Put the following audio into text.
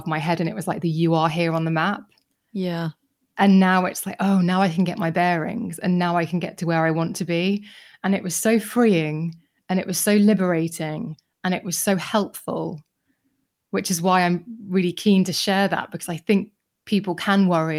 my head and it was like the you are here on the map. Yeah and now it's like oh now i can get my bearings and now i can get to where i want to be and it was so freeing and it was so liberating and it was so helpful which is why i'm really keen to share that because i think people can worry